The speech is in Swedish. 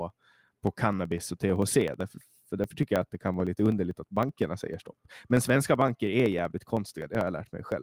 på cannabis och THC. Därför, för därför tycker jag att det kan vara lite underligt att bankerna säger stopp. Men svenska banker är jävligt konstiga, det har jag lärt mig själv.